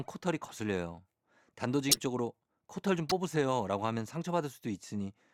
코털이 거슬려요. 단도직입적으로 코털 좀 뽑으세요 라고 하면 상처받을 수도 있으니